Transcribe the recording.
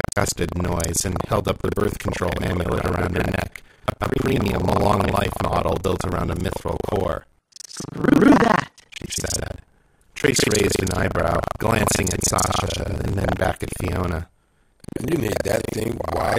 noise and held up the birth control amulet around her neck, a premium long life model built around a mithril core. Screw that, she said. Trace raised an eyebrow, glancing at Sasha and then back at Fiona. And you need that thing. Why